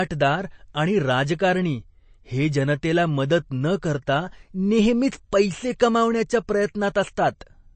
कंत्राटदार आणि राजकारणी हे जनतेला मदत न करता नेहमीच पैसे कमावण्याच्या प्रयत्नात असतात.